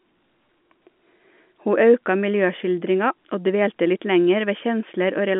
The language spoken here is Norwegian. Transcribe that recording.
Ho auka miljøskildringa og dvelte litt lenger ved kjensler og